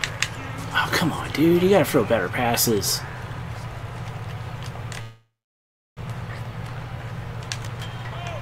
Dude, you gotta throw better passes.